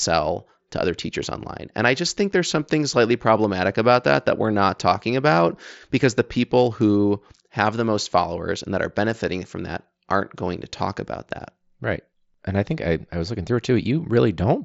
sell to other teachers online. And I just think there's something slightly problematic about that that we're not talking about because the people who have the most followers and that are benefiting from that aren't going to talk about that. Right. And I think I, I was looking through it too. You really don't